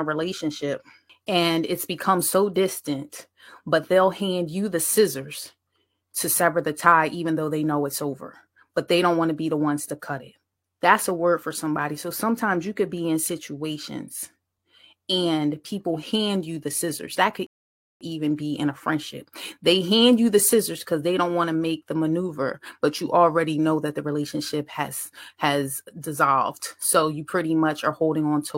a relationship and it's become so distant, but they'll hand you the scissors to sever the tie, even though they know it's over, but they don't want to be the ones to cut it. That's a word for somebody. So sometimes you could be in situations and people hand you the scissors. That could even be in a friendship. They hand you the scissors because they don't want to make the maneuver, but you already know that the relationship has has dissolved. So you pretty much are holding on to